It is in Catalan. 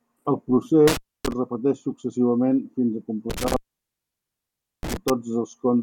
El procés repeteix successivament fins a completar tots els escons